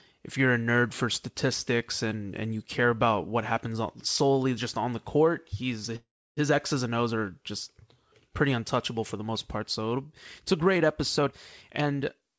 if you're a nerd for statistics and and you care about what happens on, solely just on the court. He's his X's and O's are just pretty untouchable for the most part. So it's a great episode. And